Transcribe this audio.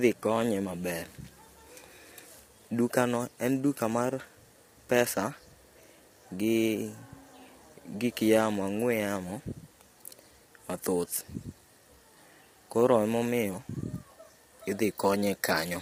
idhi konye maber. Dukano en duka mar pesa gi gik ong'we yamo mathoth. Koro emomiyo idhi konye kanyo.